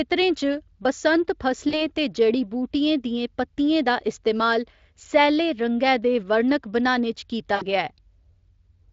खेतरें च, बसंत फसलें ते जड़ी बूटियें दियें पत्तियें दा इस्तेमाल सैल्ले रंगै दे वर्णक बनाने च कीता गेआ ऐ।